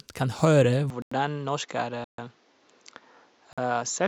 Kan høre hvordan norsk er sett.